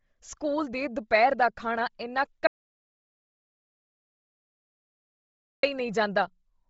School ਦੇ ਦੁਪਹਿਰ ਦਾ ਖਾਣਾ ਇੰਨਾ ਹੀ ਨਹੀਂ ਜਾਂਦਾ।